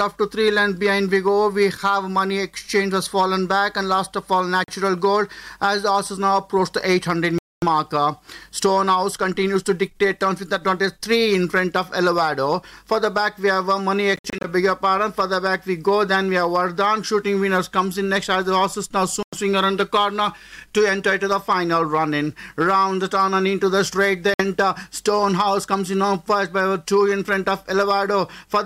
up to three lengths behind we go, we have money exchange has fallen back and last of all natural gold as ounces now approach the 800 marker. Stonehouse continues to dictate terms with advantage 3 in front of Elevado. Further back we have a money exchange a bigger pattern. Further back we go then we have Vardhan shooting winners comes in next as the horses now soon swing around the corner to enter to the final run in. Round the turn and into the straight they enter. Stonehouse comes in on first by 2 in front of Elevado. Further